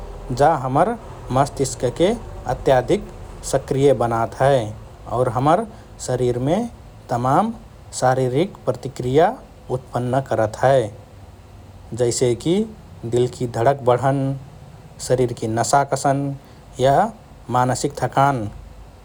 । जा हमर मस्तिष्कके अत्यधिक सक्रिय बनात हए और हमर शरीरमे तमाम् शारीरिक प्रतिक्रिया उत्पन्न करत हए जैसेकि दिलकि धडक बढन, शरीरकि नसा कसन या मानसिक थकान ।